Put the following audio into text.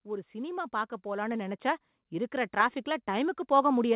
ஒரு சினிமா பாக்க போலானு நெனச்சா இருக்கிற டிராஃபிக்ல டைமுக்குப் போக முடியல.